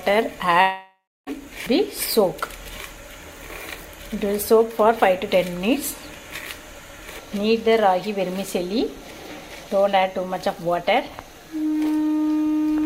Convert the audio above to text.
water add be soaked. It will soak for 5 to 10 minutes. Knead the ragi vermicelli. Don't add too much of water. You